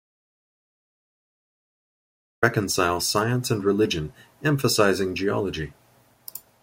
reconcile science and religion, emphasizing geology.